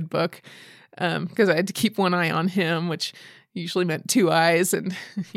book because um, I had to keep one eye on him, which usually meant two eyes, and you